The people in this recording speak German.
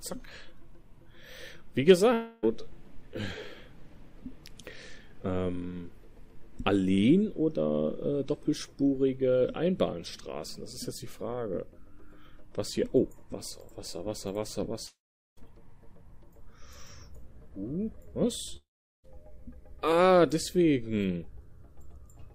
zack. Wie gesagt, und... Ähm... Alleen oder äh, doppelspurige Einbahnstraßen? Das ist jetzt die Frage. Was hier? Oh, Wasser, Wasser, Wasser, Wasser, Wasser, Uh, was? Ah, deswegen.